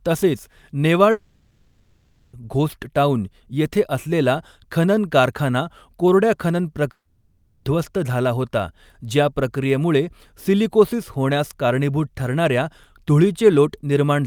तसेच, Nevada ghost town येथे असलेला खनन कारखाना कोरड्या खनन प्रक्रियेमुळे उद्ध्वस्त झाला होता ज्या प्रक्रियेमुळे सिलिकोसिस होण्यास कारणीभूत ठरणाऱ्या धुळीचे लोट निर्माण